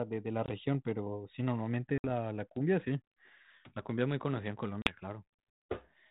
de, de la región, pero sí, normalmente la, la cumbia, sí. La cumbia es muy conocida en Colombia, claro.